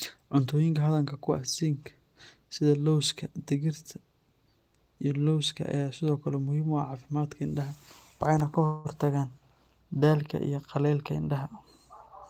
Cuntooyinka hodanka ku ah zinc sida lawska, digirta, iyo lowska ayaa sidoo kale muhiim u ah caafimaadka indhaha, waxayna ka hortagaan daalka iyo qallaylka indhaha.